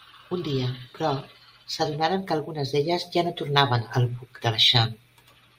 Un dia, però, s'adonaren que algunes d'elles ja no tornaven al buc de l'eixam.